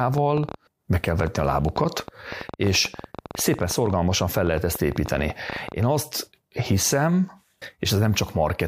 munkával meg kell vetni a lábukat, és szépen szorgalmasan fel lehet ezt építeni. Én azt hiszem, és ez nem csak marketing,